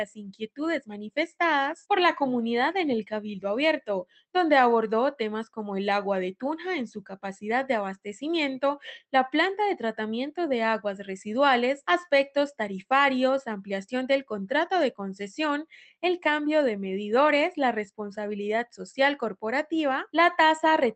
las inquietudes manifestadas por la comunidad en el Cabildo Abierto, donde abordó temas como el agua de Tunja en su capacidad de abastecimiento, la planta de tratamiento de aguas residuales, aspectos tarifarios, ampliación del contrato de concesión, el cambio de medidores, la responsabilidad social corporativa, la tasa